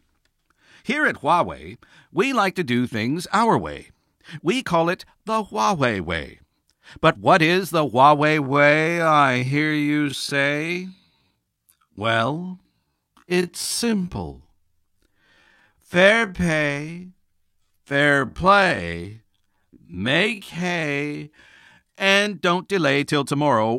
Here at Huawei, we like to do things our way. We call it the Huawei way. But what is the Huawei way, I hear you say? Well, it's simple fair pay, fair play, make hay, and don't delay till tomorrow